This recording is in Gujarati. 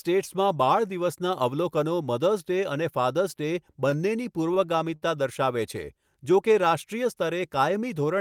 સ્ટેટ્સમાં બાળ દિવસનાં અવલોકનો મધર્સ ડે અને ફાધર્સ ડે બંનેની પૂર્વગામીતા દર્શાવે છે, જો કે રાષ્ટ્રીય સ્તરે કાયમી ધોરણે